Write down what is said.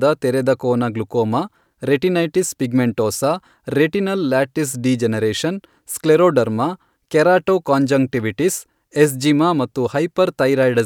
ತೆರೆದ ಕೋನ glaucoma, retinitis pigmentosa, retinal lattice degeneration, scleroderma, keratoconjunctivitis, eczema ಮತ್ತು hyper thyroidism